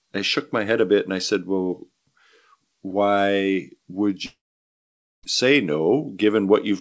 I shook my head a bit and I said, Well, why would say no, given what you've